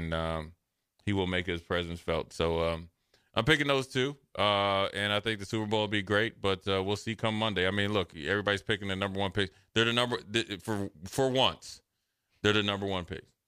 um, he will make his presence felt. So um, I'm picking those two, uh, and I think the Super Bowl will be great. But uh, we'll see come Monday. I mean, look, everybody's picking the number one pick. They're the number for for once. They're the number one pick.